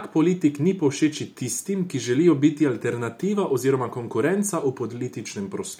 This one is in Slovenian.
politik ni povšeči tistim, ki želijo biti alternativa oziroma konkurenca v političnem